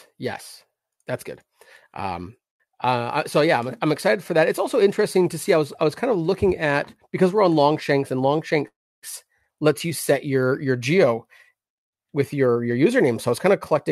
Yes. That's good. Um, uh, so yeah, I'm, I'm, excited for that. It's also interesting to see. I was I was kind of looking at because we're on Longshanks and Longshanks lets you set your your geo with your your username. So I was kind of collecting